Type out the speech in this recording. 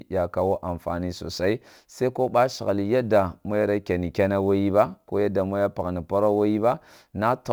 ya woh amfani sosai seko ba sheklo yadda ma kenni kenneh woh yi ba, ko yadda ma pakni poroh woh yiba, na